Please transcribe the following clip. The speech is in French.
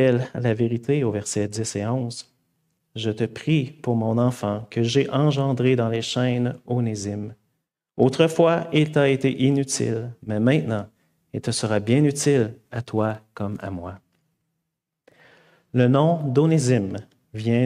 à la vérité au verset 10 et 11. Je te prie pour mon enfant que j'ai engendré dans les chaînes onésime. Autrefois, il t'a été inutile, mais maintenant, il te sera bien utile à toi comme à moi. Le nom d'onésime vient